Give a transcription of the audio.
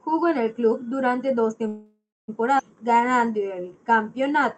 Jugó en el club durante dos temporadas, ganando el Campeonato